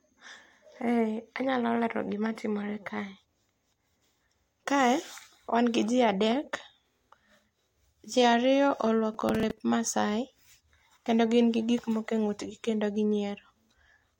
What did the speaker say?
E anyalo lero gima timore kae. Kae wan gi ji adek. Ji ariyo orwako lep maasai kendo gi gin gik moko e ng'utgi kendo ginyiero.